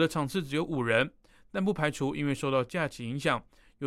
的场次只有五人。但不排除因为受到假期影响，有